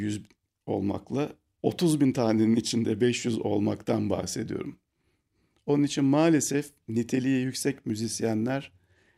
100 olmakla 30 bin tanenin içinde 500 olmaktan bahsediyorum. Onun için maalesef niteliği yüksek müzisyenler